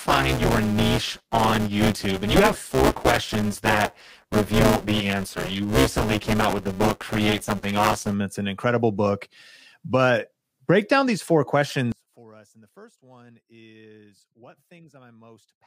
find your niche on YouTube. And you have four questions that reveal the answer. You recently came out with the book, Create Something Awesome. It's an incredible book. But break down these four questions for us. And the first one is what things am I most